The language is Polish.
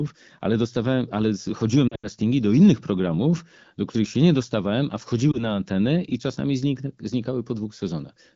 ale dostawałem, ale chodziłem na castingi do innych programów, do których się nie dostawałem, a wchodziły na antenę i czasami znik, znikały po dwóch sezonach.